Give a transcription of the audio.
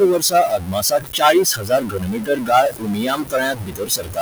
वर्सा अदमासाक चाळीस हजार घनमीटर गाळ उमियाम तळ्यांत भितर सरता.